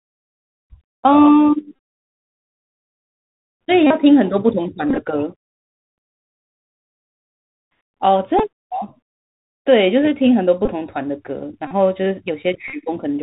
嗯，所以要听很多不同团的歌哦，这对，就是听很多不同团的歌，然后就是有些曲风可能就